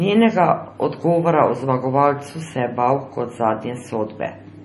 Njenega odgovora o zmagovalcu se je bal kot zadnje sodbe.